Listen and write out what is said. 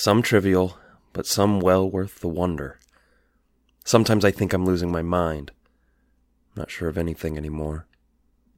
Some trivial, but some well worth the wonder. Sometimes I think I'm losing my mind. I'm not sure of anything anymore.